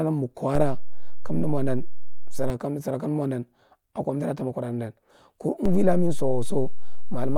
mokow undimo dan, undi laka mallma